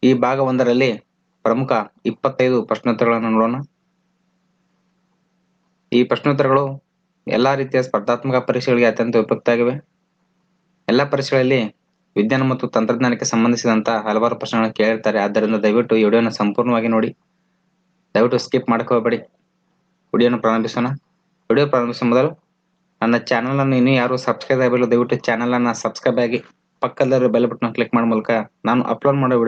ಈ ಭಾಗ ಒಂದರಲ್ಲಿ ಪ್ರಮುಖ ಇಪ್ಪತ್ತೈದು ಪ್ರಶ್ನೋತ್ತರಗಳನ್ನು ನೋಡೋಣ ಈ ಪ್ರಶ್ನೋತ್ತರಗಳು ಎಲ್ಲ ರೀತಿಯ ಸ್ಪರ್ಧಾತ್ಮಕ ಪರೀಕ್ಷೆಗಳಿಗೆ ಅತ್ಯಂತ ಉಪಯುಕ್ತ ಆಗಿವೆ ಎಲ್ಲ ಪರೀಕ್ಷೆಗಳಲ್ಲಿ ವಿಜ್ಞಾನ ಮತ್ತು ತಂತ್ರಜ್ಞಾನಕ್ಕೆ ಸಂಬಂಧಿಸಿದಂತ ಹಲವಾರು ಪ್ರಶ್ನೆಗಳನ್ನು ಕೇಳಿರ್ತಾರೆ ಆದ್ದರಿಂದ ದಯವಿಟ್ಟು ಈ ವಿಡಿಯೋನ ಸಂಪೂರ್ಣವಾಗಿ ನೋಡಿ ದಯವಿಟ್ಟು ಸ್ಕಿಪ್ ಮಾಡ್ಕೋಬೇಡಿ ವಿಡಿಯೋನ ಪ್ರಾರಂಭಿಸೋಣ ವಿಡಿಯೋ ಪ್ರಾರಂಭಿಸೋ ಮೊದಲು ನನ್ನ ಚಾನಲನ್ನು ಇನ್ನೂ ಯಾರು ಸಬ್ಸ್ಕ್ರೈಬ್ ಆಗಿಲ್ಲ ದಯವಿಟ್ಟು ಚಾನಲನ್ನು ಸಬ್ಸ್ಕ್ರೈಬ್ ಆಗಿ ಪಕ್ಕದಲ್ಲಿರೋ ಬೆಲ್ ಬಟನ್ ಕ್ಲಿಕ್ ಮಾಡೋ ಮೂಲಕ ನಾನು ಅಪ್ಲೋಡ್ ಮಾಡೋ